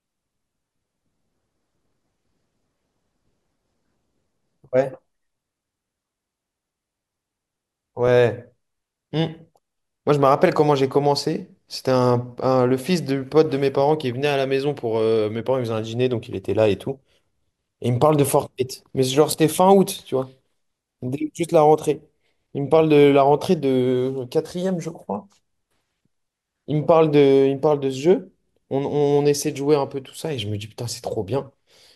Ouais. Ouais. Hmm. Moi, je me rappelle comment j'ai commencé. C'était un, un- le fils du pote de mes parents qui venait à la maison pour... euh, mes parents, ils faisaient un dîner, donc il était là et tout. Et il me parle de Fortnite. Mais genre, c'était fin août, tu vois. Dès- Juste la rentrée. Il me parle de la rentrée de quatrième, je crois. Il me parle de, il me parle de ce jeu. On, on, on essaie de jouer un peu tout ça et je me dis, putain, c'est trop bien.